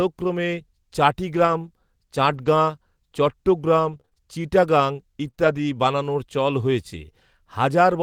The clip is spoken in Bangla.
কালক্রমে চাটিগ্রাম, চাটগাঁ, চট্টগ্রাম, চিটাগাং ইত্যাদি বানানের চল হয়েছে হাজার